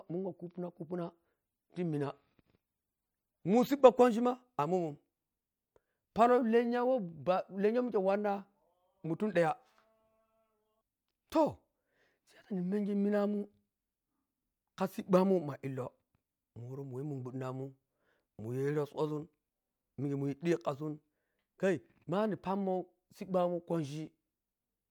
ankhumpina khumpuna mina mun siɓɓa kwanchima a munmun panag langha wah ba lenyha wah mikhe wanna lengha wah mikhe wanna mutum daya to memenga munum khasibɓamun ma illoh munwor mun wah mengbdhianummunyi rhososun munyidhi khasan kai mani pemmo siɓɓmun kwanchi